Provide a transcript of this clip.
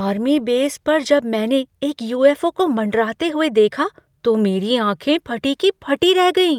Army base पर जब मैंने एक यू.एफ.ओ. को मंडराते हुए देखा तो मेरी आँखें फटी की फटी रह गईं।